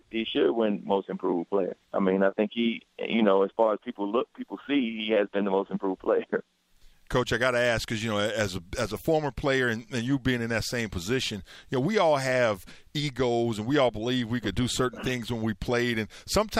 he should win Most Improved Player. I mean, I think he, you know, as far as people look, people see, he has been the Most Improved Player. Coach, I got to ask because you know, as a as a former player and, and, you being in that same position, you know, we all have egos and we all believe we could do certain things when we played. And sometimes,